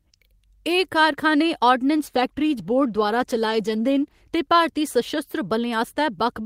एह्‌‌ कारखाने ordnance factories board द्वारा चलाए जंदे न, ते भारती सशस्त्र बलें आस्तै बक्ख